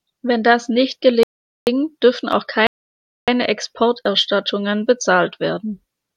Wenn das nicht gelingt, dürfen auch keine Exporterstattungen bezahlt werden.